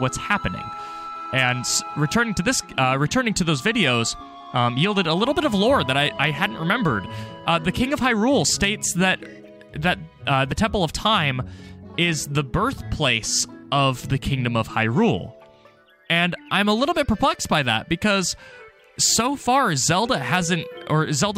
what's happening. And returning to this, uh, returning to those videos, um, yielded a little bit of lore that I, I hadn't remembered. Uh, the King of Hyrule states that that uh, the Temple of Time is the birthplace of the Kingdom of Hyrule, and I'm a little bit perplexed by that because so far Zelda hasn't, or Zelda's